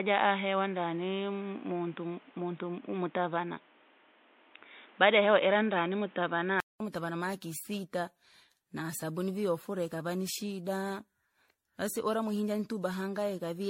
ajaahewa ndani muntu mu- muntu umutavana, bada yahewa irandani mtavana! Ura mtava na akisita, nasabuni vii youfurira yakava nishida. Basi ura muhinja ntuba hangaika vii